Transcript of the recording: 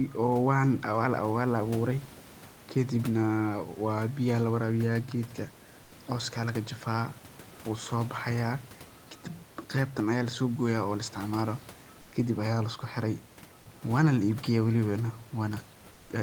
oo waa la aburaay, kadibna biya lawarawiyaa gedka, cawska laga jafaa wuu so baxayaa kadib qeybtan aya laso goyaa oo laisticmalo kadib aya laisku xiray waana laibgiya walibana waana aad